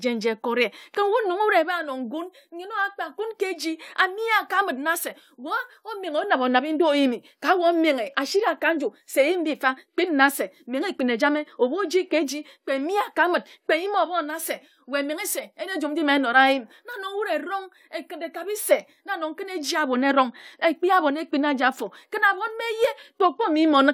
eje nji ekore kin wun nong wud eba anor ngan nyen owa kpe akun ke eji amia ka ambid na se wae omenghe onab onobe ndu oyimi ka wae omenghe asira ka nju seeyim mbi mfa kpin na se menghe ekpin ejame ebu oji ke eji kpe mmia ka anbid kpe nyima obor na se wae nore se yin ejim nji mme nnora ayim na nong wud erong akid ekare se na nong kid eji abon erong ekpi abon ekpin aji afor kin abon mme ese kpe okor mi mmon